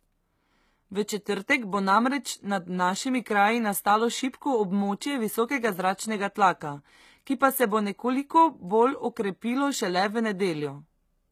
V četrtek bo namreč nad našimi kraji nastalo šibko območje visokega zračnega tlaka, ki pa se bo nekoliko bolj okrepilo šele v nedeljo.